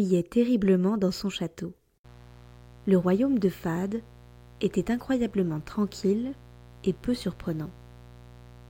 terriblement dans son château. Le royaume de Fade était incroyablement tranquille et peu surprenant.